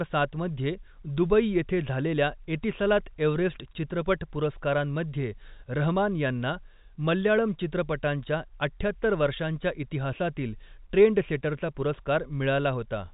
सात मध्ये दुबई येथे झालेल्या एतिसलात एव्हरेस्ट चित्रपट पुरस्कारांमध्ये रहमान यांना मल्याळम चित्रपटांच्या अठ्ठ्यात्तर वर्षांच्या इतिहासातील ट्रेंडसेटरचा पुरस्कार मिळाला होता.